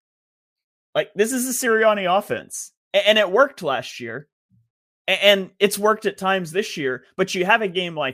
Like this is a Sirianni offense, and it worked last year. And it's worked at times this year, but you have a game like